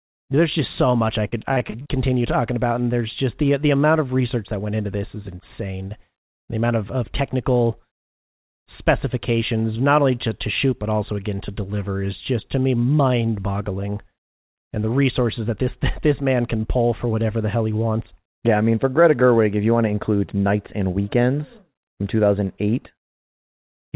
there's just so much I could I could continue talking about, and there's just the the amount of research that went into this is insane. The amount of, of technical specifications, not only to, to shoot but also again to deliver, is just to me mind boggling. And the resources that this that this man can pull for whatever the hell he wants. Yeah, I mean for Greta Gerwig, if you want to include nights and weekends from 2008, you